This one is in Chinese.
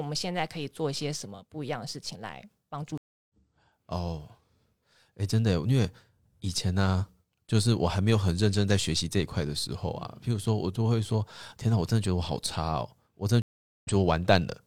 们现在可以做一些什么不一样的事情来帮助哦，哎，真的，因为以前呢，就是我还没有很认真在学习这一块的时候啊，譬如说，我就会说：“天哪，我真的觉得我好差哦，我真的觉得我完蛋了。